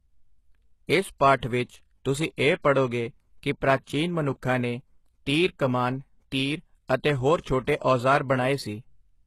ਇਸ ਪਾਠ ਵਿਚ ਤੁਸੀਂ ਇਹ ਪੜ੍ਹੋਗੇ ਕਿ ਪ੍ਰਾਚੀਨ ਮਨੁੱਖਾਂ ਨੇ ਤੀਰ ਕਮਾਨ ਤੀਰ ਅਤੇ ਹੋਰ ਛੋਟੇ ਔਜਾਰ ਬਣਾਏ ਸੀ।